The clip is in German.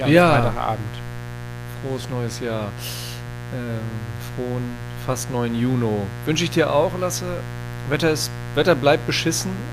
am ja. Freitagabend. Frohes neues Jahr. Ähm, frohen, fast neuen Juno. Wünsche ich dir auch, Lasse. Wetter, ist, Wetter bleibt beschissen.